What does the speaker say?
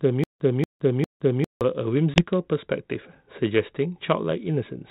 offer A whimsical perspective suggesting childlike innocence